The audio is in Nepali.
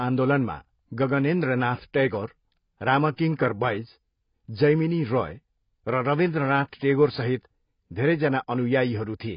आन्दोलनमा गगनेन्द्रनाथ टैगोर, रामकिङ्कर बैज, जैमिनी रोय र रविन्द्रनाथ टेगोरसहित धेरैजना अनुयायीहरू थिए।